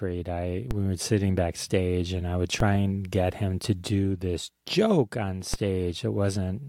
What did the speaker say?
I we were sitting backstage, and I would try and get him to do this joke on stage. It wasn't